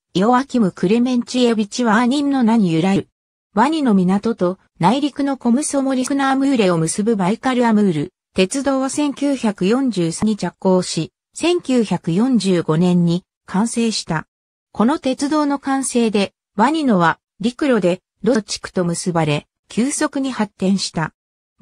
イオアキム・クレメンチエビチはーニンの名に由来る。ワニの港と内陸のコムソモリクナームーレを結ぶバイカルアムール、鉄道は1943に着工し、1945年に完成した。この鉄道の完成で、ワニノは陸路でロの地区と結ばれ、急速に発展した。